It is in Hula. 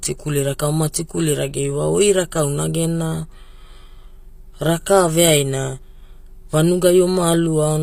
tikuli raka o ma tikuli rage iwao? Oi rakauna gena, raka veaina vanugai o ma alu aona